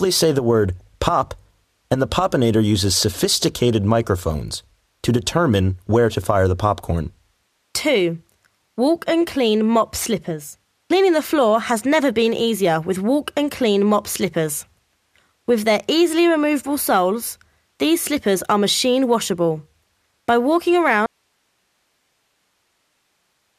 say the word pop, and the popinator uses sophisticated microphones to determine where to fire the popcorn. 2. Walk and clean mop slippers. Cleaning the floor has never been easier with walk and clean mop slippers. With their easily removable soles, these slippers are machine washable. By walking around,